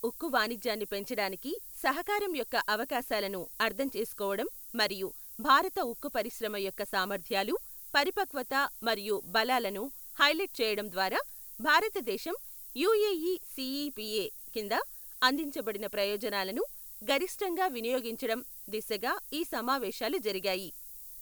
ఉక్కు వాణిజ్యాన్ని పెంచడానికి సహకారం యొక్క అవకాశాలను అర్థం చేసుకోవడం మరియు భారత ఉక్కు పరిశ్రమ యొక్క సామర్థ్యాలు, పరిపక్వత మరియు బలాలను హైలైట్ చేయడం ద్వారా భారతదేశం యుఏఈ సీఈపీఏ కింద అందించబడిన ప్రయోజనాలను గరిష్టంగా వినియోగించడం దిశగా ఈ సమావేశాలు జరిగాయి.